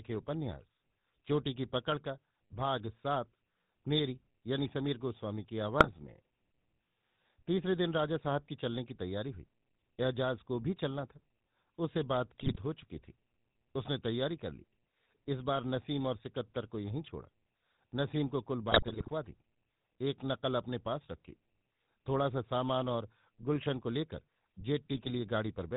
लिखे उपन्यास चोटी की पकड़ का भाग सात मेरी यानी समीर गोस्वामी की आवाज में तीसरे दिन राजा साहब की चलने की तैयारी हुई एजाज को भी चलना था उससे बातचीत हो चुकी थी उसने तैयारी कर ली इस बार नसीम और सिकत्तर को यहीं छोड़ा नसीम को कुल बातें लिखवा दी एक नकल अपने पास रखी थोड़ा सा सामान और गुलशन को लेकर जेट्टी के लिए गाड़ी पर